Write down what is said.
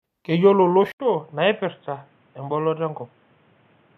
Keyiolo olosho naipirta emboloto enkop